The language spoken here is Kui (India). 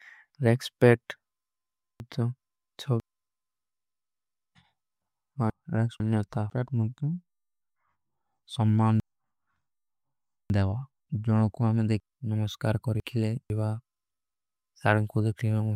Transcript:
ରେକ୍ସ୍ପେଟ ଚୋଚୋ ମାନ୍ଯତା ରେକ୍ସ୍ପେଟ ମୁଝେ କୁଛ ସମ୍ମାନ ଦେଵା। ଜୋନୋ କୋ ଆମେଂ ଦେଖିଲେ ନମସ୍କାର କରୀବା ସାରେ କୋ ଦେଖିଲେ।